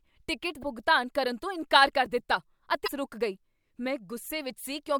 Ticket ਭੁਗਤਾਨ ਕਰਨ ਤੋਂ ਇਨਕਾਰ ਕਰ ਦਿੱਤਾ, ਅਤੇ ਰੁਕ ਗਈ। ਮੈਂ ਗੁੱਸੇ ਵਿਚ ਸੀ ਕਿਉਂਕਿ